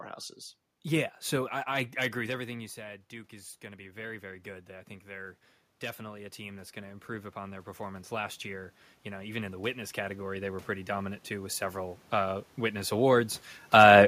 powerhouses. Yeah, so I, I, agree with everything you said. Duke is going to be very, very good. I think they're definitely a team that's going to improve upon their performance last year. You know, even in the witness category, they were pretty dominant too with several uh, witness awards. Uh,